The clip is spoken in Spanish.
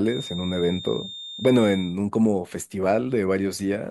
tamales en un evento, bueno, en un como festival de varios días